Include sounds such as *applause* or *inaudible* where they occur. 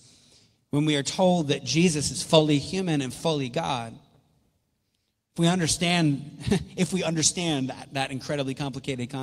when we are told that Jesus is fully human and fully God. If we understand, *laughs* if we understand that, that incredibly complicated